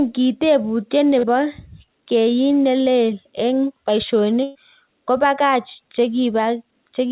ki teputiet nepo keyin ne lee eng paishonik kopakach